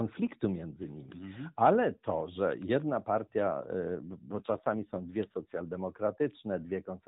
konfliktu między nimi. Mhm. Ale to, że jedna partia, y, bo czasami są dwie socjaldemokratyczne, dwie